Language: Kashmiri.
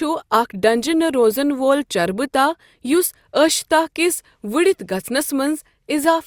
چُھ اَکھ ڈنجہِ نہٕ روزن وول چربہٕ تاہ یُس ٲشہِ تاہ كِس وٗڈِتھ گژھنس منز اِضافہٕ